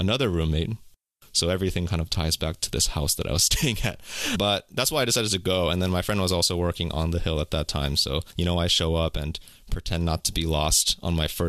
another roommate. So everything kind of ties back to this house that I was staying at. But that's why I decided to go. And then my friend was also working on the hill at that time. So, you know, I show up and pretend not to be lost on my first